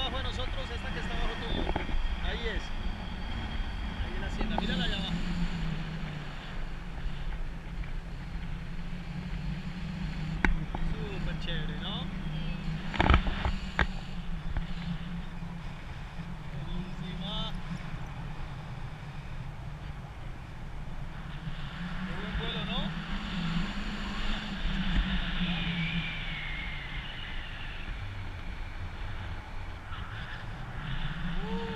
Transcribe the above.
abajo de nosotros, esta que está abajo tuyo. Ahí es. Ahí es la hacienda. Mírala allá abajo. Súper chévere, ¿no?